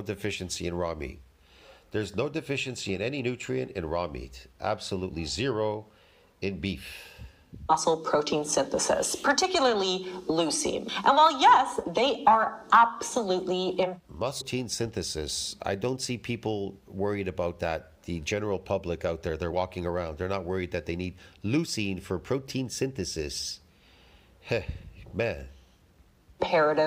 deficiency in raw meat. There's no deficiency in any nutrient in raw meat. Absolutely zero in beef muscle protein synthesis, particularly leucine. And while yes, they are absolutely important. muscle protein synthesis, I don't see people worried about that. The general public out there, they're walking around. They're not worried that they need leucine for protein synthesis. Heh, man imperative